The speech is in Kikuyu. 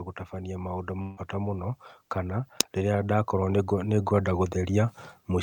gũtabania maũndũ mabata mũno, kana rĩrĩa ndakorwo nĩngwenda gũtheria mũciĩ